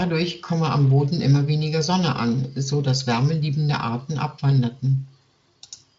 Dadurch komme am Boden immer weniger Sonne an, so dass wärmeliebende Arten abwanderten.